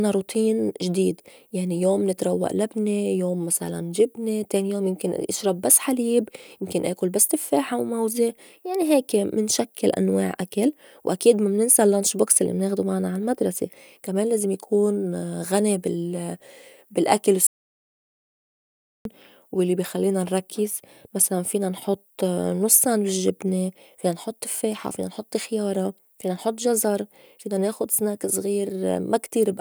روتين جديد يعني يوم نتروّء لبنة، يوم مسلاً جبنة، تاني يوم يمكن اشرب بس حليب، يمكن آكُل بس تفّاحة وموزة يعني هيكة منشكّل أنواع أكل وأكيد ما مننسى lunch box الّي مناخدو معنا عالمدرسة كمان لازم يكون غني بال- بالأكل والّي بي خليّنا نركّز مسلاً فينا نحُط نص ساندويش جبنة، فينا نحط تفّاحة، فينا نحط خيارة، فينا نحط جزر، فينا ناخُد سناك زغير ما كتير